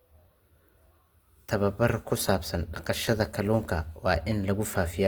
Tababar ku saabsan dhaqashada kalluunka waa in lagu faafiyaa